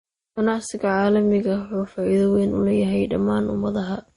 Ganacsiga caalamiga ah wuxuu faa'iido weyn u leeyahay dhammaan ummadaha.